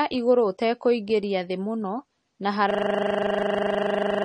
ĩgũrũ ũtakũĩngĩra thĩ mũno na haraĩhũ